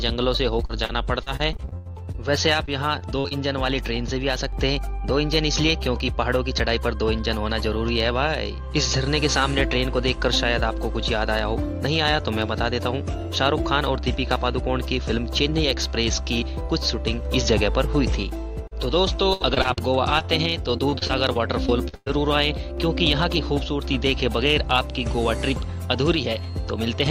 जंगलों से होकर जाना पड़ता है वैसे आप यहाँ दो इंजन वाली ट्रेन से भी आ सकते हैं दो इंजन इसलिए क्योंकि पहाड़ों की चढ़ाई पर दो इंजन होना जरूरी है भाई इस झरने के सामने ट्रेन को देखकर शायद आपको कुछ याद आया हो नहीं आया तो मैं बता देता हूँ शाहरुख खान और दीपिका पादुकोण की फिल्म चेन्नई एक्सप्रेस की कुछ शूटिंग इस जगह पर हुई थी तो दोस्तों अगर आप गोवा आते हैं तो दूध सागर वाटरफॉल पर जरूर आए क्योंकि यहाँ की खूबसूरती देखे बगैर आपकी गोवा ट्रिप अधूरी है तो मिलते